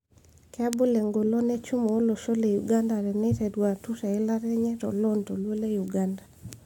Kebul engolon e chumu olosho le Uganda teneiteru aturr eilata enye toloontoluo le Uganda